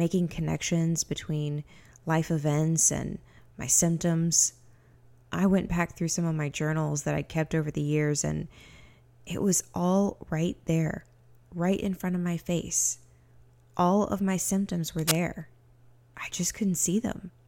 making connections between life events and my symptoms. I went back through some of my journals that I kept over the years, and it was all right there, right in front of my face. All of my symptoms were there. I just couldn't see them.